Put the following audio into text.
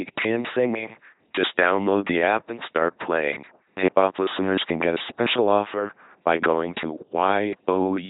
and singing. Just download the app and start playing. Tape-Op listeners can get a special offer by going to